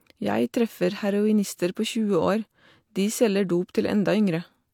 Jeg treffer heroinister på 20 år, de selger dop til enda yngre.